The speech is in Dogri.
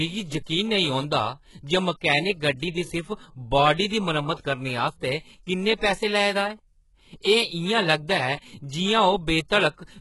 मिगी जकीन निं औंदा जे मैकेनिक गड्डी दी सिर्फ बाडी दी मरम्मता आस्तै किन्ने पैसे लै दा ऐ! एह् इʼयां लगदा ऐ जिʼयां ओह् बेधड़क